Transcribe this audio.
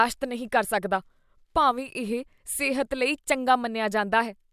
ਨਹੀਂ ਕਰ ਸਕਦਾ ਭਾਵੇਂ ਇਹ ਸਿਹਤ ਲਈ ਚੰਗਾ ਮੰਨਿਆ ਜਾਂਦਾ ਹੈ।